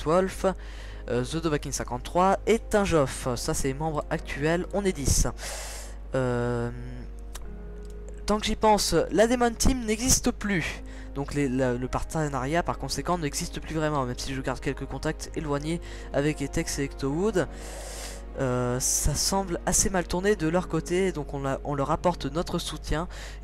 Wolf. Euh, The Dovakin 53 et Tinjoff. Ça c'est les membres actuels. On est 10. tant que j'y pense, la Demon Team n'existe plus. Donc le partenariat par conséquent n'existe plus vraiment, même si je garde quelques contacts éloignés avec Etex et Ectowood. Euh, ça semble assez mal tourné de leur côté, donc on, leur apporte notre soutien,